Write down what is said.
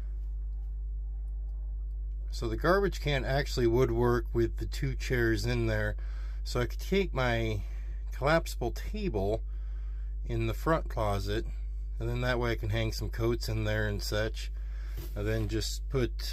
so the garbage can actually would work with the two chairs in there. So I could take my collapsible table in the front closet and then that way I can hang some coats in there and such. then just put